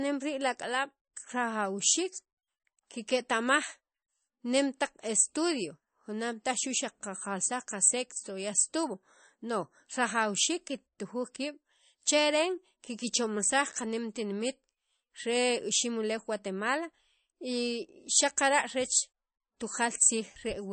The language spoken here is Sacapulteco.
cha'nem rii' li ak'alaab' rajawxiik kiketa'maj nem taq estudio junaam taj xu' qaqelsaj qa sexto ya es tuvo no rajawxiik kiktujuj kiib' cheren kikchomsaj li qa nem tinimit re Iximuleew Gustemala y xaqara' reech Tujaal tziij re